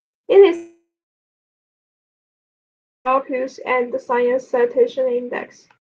It is Scopus and the Science Citation Index.